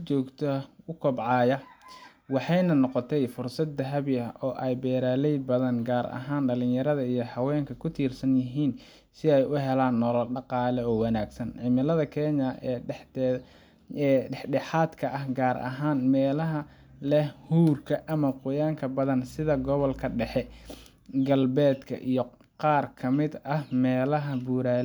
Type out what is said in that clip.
joogto ah u kobcaysa, waxayna noqotay fursad dahabi ah oo ay beeraley badan, gaar ahaan dhalinyarada iyo haweenka, ku tiirsan yihiin si ay u helaan nolol dhaqaale oo wanaagsan. Cimilada Kenya ee dhexdhexaadka ah, gaar ahaan meelaha leh huurka ama qoyaanka badan sida gobolka dhexe, galbeedka iyo qaar ka mid ah meelaha buuraleyda